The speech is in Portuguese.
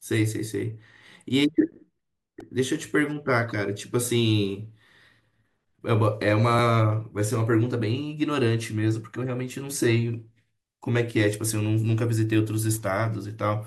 sei, sei, sei. E aí, deixa eu te perguntar, cara. Tipo assim, é uma, é uma- vai ser uma pergunta bem ignorante mesmo, porque eu realmente não sei como é que é, tipo assim, eu nun- nunca visitei outros estados e tal.